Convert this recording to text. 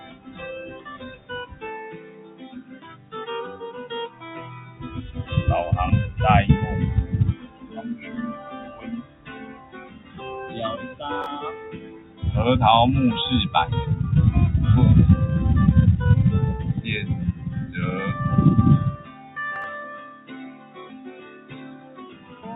导航待去恒温，脚沙核桃木饰板，电，折